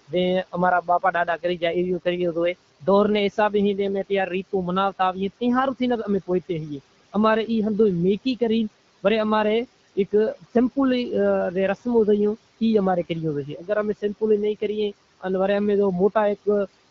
جو اماں را ابا ڈاڈا کری گیا، وری اماں را سیمپلوں رسموں کرنوویوں راہشیں، اگر امیں